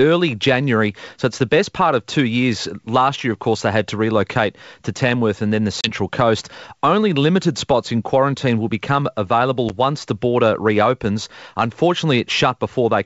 early January. So it's the best part of two years. Last year, of course, they had to relocate to Tamworth and then the Central Coast. Only limited spots in quarantine will become available once the border reopens. Unfortunately, it shut before they